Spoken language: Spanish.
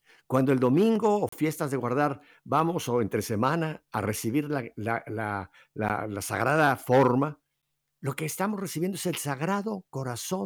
Cuando el domingo o fiestas de guardar vamos o entre semana a recibir la, la sagrada forma, lo que estamos recibiendo es el sagrado corazón